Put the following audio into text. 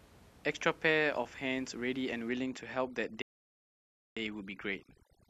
extra pair of hands ready and willing to help that day would be great